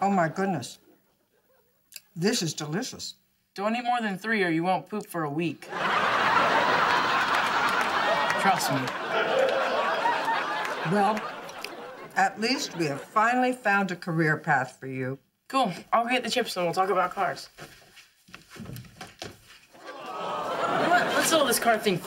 Oh, my goodness. This is delicious. Don't eat more than three or you won't poop for a week. Trust me. Well, at least we have finally found a career path for you. Cool. I'll get the chips and we'll talk about cars. settle this car thing